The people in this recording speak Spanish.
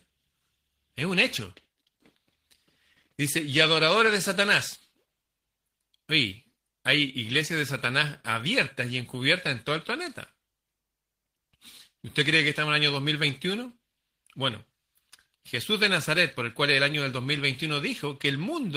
es un hecho. Dice, y adoradores de Satanás. Oye, hay iglesias de Satanás abiertas y encubiertas en todo el planeta. ¿Usted cree que estamos en el año 2021? Bueno, Jesús de Nazaret, por el cual el año del 2021 dijo que el mundo